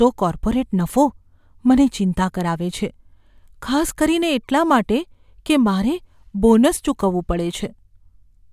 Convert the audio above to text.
Corporate નફો મને ચિંતા કરાવે છે, ખાસ કરીને એટલાં માટે કે મારે બોનસ ચૂકવવું પડે છે.